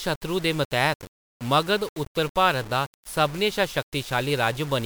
अजातशत्रु दे मतैह्‌‌‌त मगध उत्तर भारत दा सभनें शा शक्तिशाली राज्य बनी